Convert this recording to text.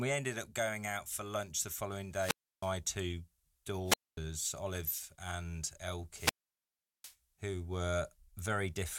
we ended up going out for lunch the following two daughters, Olive and Elkie, who were very different